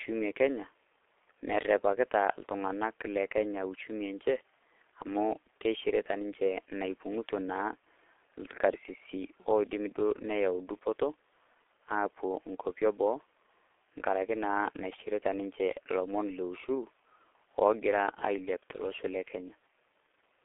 uchumi e kenya merepakita ltunganak le kenya uchumi enshe amu keishirita ninshe neikunutaa naa lkarsisii oidim duo neyau dupotoo apuo nkopi ee boo ngarake naa naishirita ninshe lomon le ushuru ogiraa ailiap te loshoo le kenya